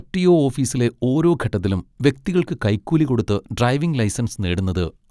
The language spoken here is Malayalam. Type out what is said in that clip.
ആർ.ടി.ഒ. ഓഫീസിലെ ഓരോ ഘട്ടത്തിലും വ്യക്തികൾക്ക് കൈക്കൂലി കൊടുത്ത് ഡ്രൈവിംഗ് ലൈസൻസ് നേടുന്നത്